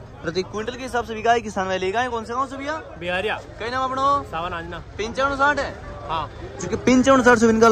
प्रति क्विंटल के हिसाब से बिका है किसान वाले गाय कौन से गाँव से भैया बिहारिया कई नाम अपनो सावन आजना पिंचावन साठ है हाँ। जो कि साठ सोबिन का